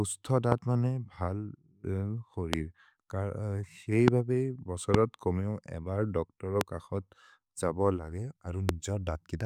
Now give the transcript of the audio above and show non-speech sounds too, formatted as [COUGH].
हुस्थो दत् मने भल् खोरिर्। सेहि बबे बसरत् [HESITATION] कोमेउ एबर् दोक्तोरो कक्सत् जबो लगे, अरुन् जो दत् कित